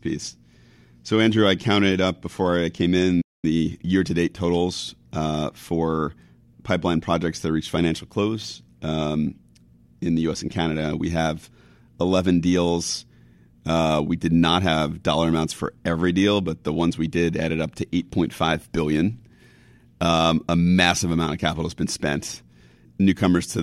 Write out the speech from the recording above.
piece. So, Andrew, I counted up before I came in the year to date totals uh, for pipeline projects that reached financial close um, in the US and Canada. We have 11 deals. Uh, we did not have dollar amounts for every deal, but the ones we did added up to 8.5 billion. Um, a massive amount of capital has been spent. Newcomers to